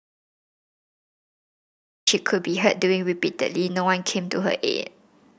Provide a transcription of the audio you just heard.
she could be heard doing repeatedly no one came to her aid